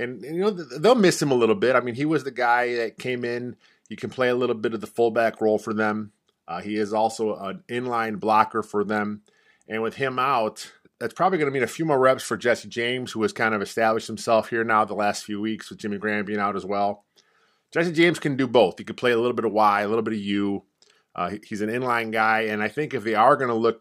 And, and, you know, they'll miss him a little bit. I mean, he was the guy that came in. He can play a little bit of the fullback role for them. Uh, he is also an inline blocker for them. And with him out, that's probably going to mean a few more reps for Jesse James, who has kind of established himself here now the last few weeks with Jimmy Graham being out as well. Jesse James can do both. He could play a little bit of Y, a little bit of U. Uh, he's an inline guy, and I think if they are going to look